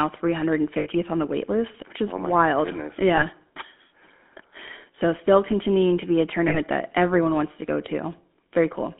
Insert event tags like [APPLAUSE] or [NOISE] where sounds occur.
350th on the wait list, which is oh wild. Goodness. Yeah. [LAUGHS] so, still continuing to be a tournament that everyone wants to go to. Very cool